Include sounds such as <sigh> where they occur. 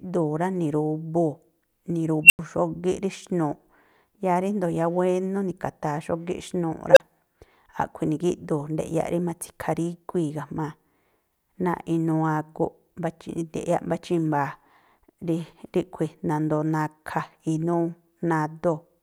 rá, ni̱rumbuu̱, ni̱rubu xógíꞌ rí xnuu̱ꞌ, yáá ríndo̱o yáá wénú ni̱ka̱taa xógíꞌ xnuu̱ꞌ a̱ꞌkhui̱ ni̱gíꞌdu̱u̱ nde̱ꞌyáꞌ rí ma̱tsi̱kha̱ríguíi̱ ga̱jma̱a náa̱ꞌ inuu aguꞌ. <unintelligible> nde̱ꞌyá mbá chímba̱a̱ rí ríꞌkhui̱ nandoo nakha, inúú nádóo̱,